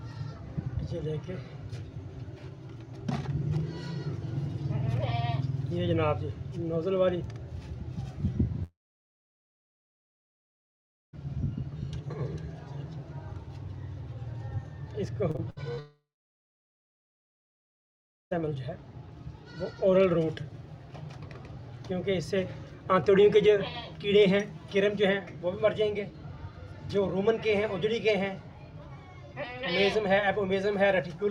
ये लेके ये जनाब जी नोज़ल वाली आपको हम एम जो है वो ओरल रूट क्योंकि इससे आंतड़ियों के जो कीड़े हैं किरम जो हैं वो भी मर जाएंगे जो रोमन के हैं उजड़ी के हैं अमेजम है एपोमेज़म है रेटिकुलम